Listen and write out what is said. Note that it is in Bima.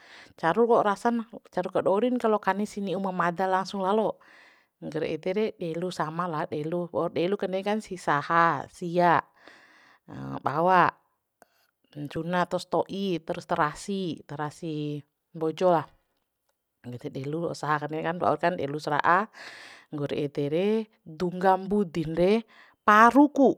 caru kok rasa na caru kadirin kalo kanis ni'u ma mada langsung lalo nggori ede re delu sama la delu waur delu kande kan sisaha sia bawa ncuna taus sto'i terus tarasi tarasi mbojo lah nggo ede delu saha kande kan waur kan delu sara'a nggor ede re dungga mbudin re paru ku